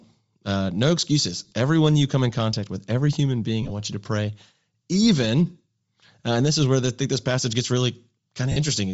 Uh, no excuses. Everyone you come in contact with, every human being, I want you to pray. Even, uh, and this is where I think this passage gets really kind of interesting,